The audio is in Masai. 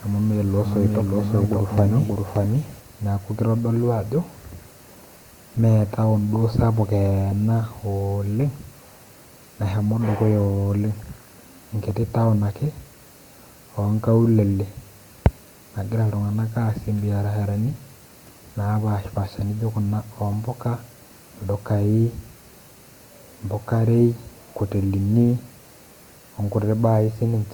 amu melosoitok neme gurufani, neeku kitodolu ajo, metaon duo sapuk eena ooleng nashomo dukuya oleng. Enkiti taon ake, onkaulele nagira iltung'anak aasie biasharani, napashipasha nijo kuna ompuka, ildukai, mpukarei, nkotelini, onkuti baai sininche,